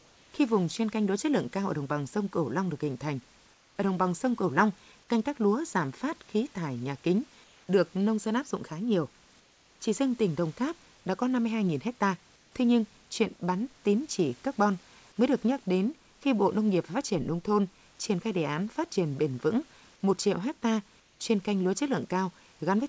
khi vùng chuyên canh lúa chất lượng cao ở đồng bằng sông Cửu Long được hình thành. Ở đồng bằng sông Cửu Long, canh tác lúa giảm phát khí thải nhà kính được nông dân áp dụng khá nhiều. Chỉ riêng tỉnh Đồng Tháp đã có 52.000 hecta. Thế nhưng, chuyện bắn tín chỉ carbon mới được nhắc đến khi Bộ Nông nghiệp và Phát triển Nông thôn triển khai đề án phát triển bền vững 1 triệu hecta chuyên canh lúa chất lượng cao gắn với